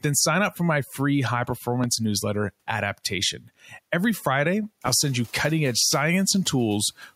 then sign up for my free high performance newsletter, Adaptation. Every Friday, I'll send you cutting edge science and tools